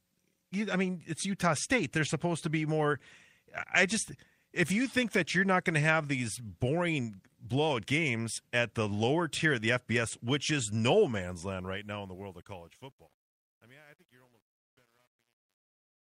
I mean, it's Utah State. They're supposed to be more I just if you think that you're not going to have these boring blowout games at the lower tier of the FBS, which is no man's land right now in the world of college football. I mean, I think you're almost better off being where St.